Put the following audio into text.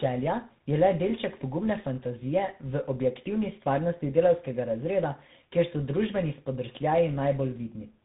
želja je le delček pogumne fantazije v objektivni stvarnosti delavskega razreda, kjer so družbeni spodrsljaji najbolj vidni.